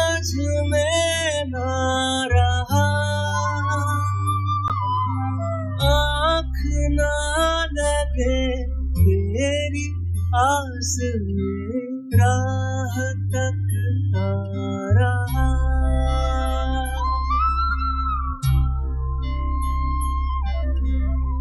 से राह तक रहा